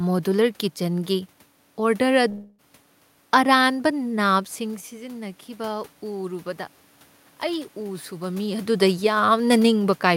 modular ꯀꯤꯠꯆꯟꯒꯤ order ꯑꯔꯥꯟꯕ ꯅꯥꯞꯁꯤꯡ ꯁꯤꯖꯤꯟꯅꯈꯤꯕ ꯎꯔꯨꯕꯗ ꯑꯩ ꯎ ꯁꯨꯕ ꯃꯤ ꯑꯗꯨꯗ ꯌꯥꯝꯅ ꯅꯤꯡꯕ ꯀꯥꯏꯕ